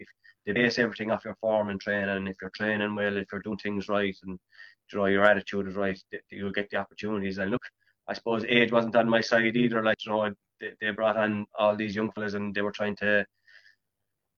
if they base everything off your form and training, if you're training well, if you're doing things right, and you know your attitude is right, you'll get the opportunities. And look, I suppose age wasn't on my side either. Like you know, they, they brought on all these young fellas and they were trying to